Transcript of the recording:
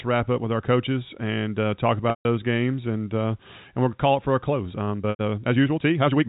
wrap up with our coaches and uh, talk about those games, and uh, and we'll call it for a close. Um, but uh, as usual, T, how's your week